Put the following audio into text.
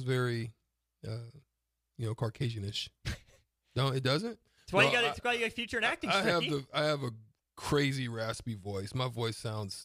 very, uh, you know, Caucasianish. not it doesn't. That's why no, you got. to why you got future in acting. I, I have the I have a crazy raspy voice. My voice sounds